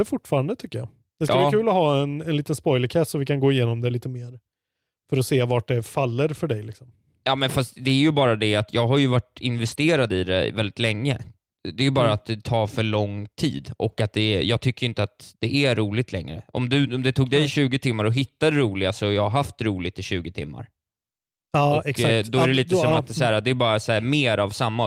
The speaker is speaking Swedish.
fortfarande tycker jag. Det skulle ja. vara kul att ha en, en liten spoilercast så vi kan gå igenom det lite mer. För att se vart det faller för dig. Liksom. Ja, men fast det är ju bara det att jag har ju varit investerad i det väldigt länge. Det är ju bara mm. att det tar för lång tid och att det är, jag tycker inte att det är roligt längre. Om, du, om det tog dig 20 timmar att hitta det roliga så har jag haft roligt i 20 timmar. Ja, och, exakt. Eh, då är det lite ja, som ja. att det, så här, det är bara så här, mer av samma.